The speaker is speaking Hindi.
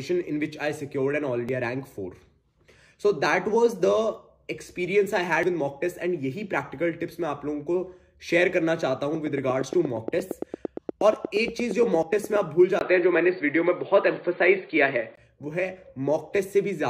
in which I secured an all India rank four so that was the experience I had with mock test and यही प्रैक्टिकल टिप्स मैं आप लोगों को शेयर करना चाहता हूं with regards to mock test और एक चीज जो मॉक टेस्ट में आप भूल जाते हैं जो मैंने इस वीडियो में बहुत एम्फोसाइज किया है वो है मॉक टेस्ट से भी ज्यादा